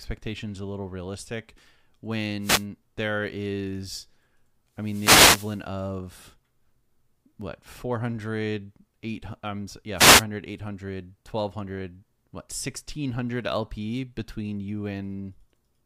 expectations a little realistic when there is I mean, the equivalent of what 400, eight, um, yeah, 400, 800, 1200, what 1600 LP between you and